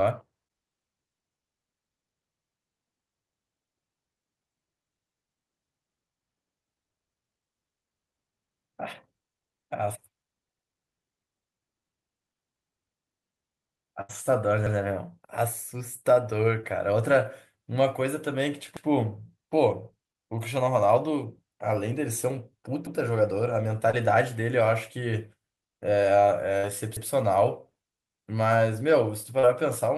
Assustador, né, meu? Assustador, cara. Outra, uma coisa também que, tipo, pô, o Cristiano Ronaldo, além dele ser um puta jogador, a mentalidade dele eu acho que é, é excepcional. Mas, meu, se tu parar pra pensar, o